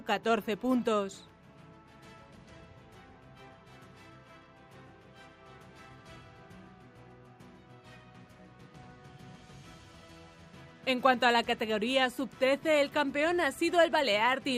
114 puntos. En cuanto a la categoría sub-13, el campeón ha sido el Balearti